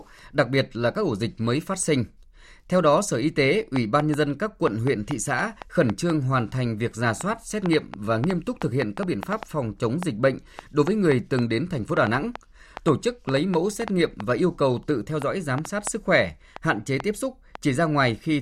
đặc biệt là các ổ dịch mới phát sinh. Theo đó, Sở Y tế, Ủy ban Nhân dân các quận, huyện, thị xã khẩn trương hoàn thành việc giả soát, xét nghiệm và nghiêm túc thực hiện các biện pháp phòng chống dịch bệnh đối với người từng đến thành phố Đà Nẵng, tổ chức lấy mẫu xét nghiệm và yêu cầu tự theo dõi giám sát sức khỏe, hạn chế tiếp xúc, chỉ ra ngoài khi